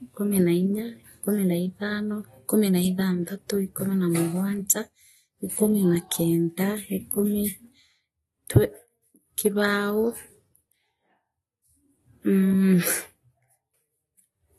na ithathati ikumi na mungwanje ikumi naa kenda ikumi twe kihau mmh